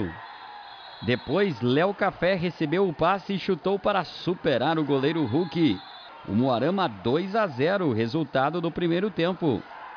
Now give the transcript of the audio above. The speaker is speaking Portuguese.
Depois, Léo Café recebeu o passe e chutou para superar o goleiro Hulk. O Moarama 2 a 0, resultado do primeiro tempo.